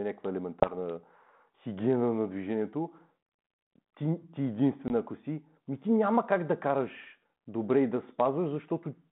някаква елементарна хигиена на движението, ти, ти единствена ако си, ми ти няма как да караш добре и да спазваш, защото